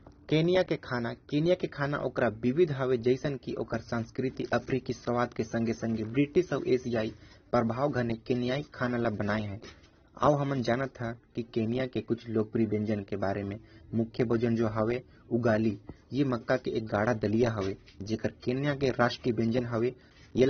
केन्या के खाना अफ्रीकी स्वाद के संघे संघे ब्रिटिश भी होथे। केन्या के कुछ लोकप्रिय व्यंजन होथे उगाली जो। यहा के राष्ट्रीय भोजनो हवे ए हर मक्का के गाढ़ा दलिया होथे। एला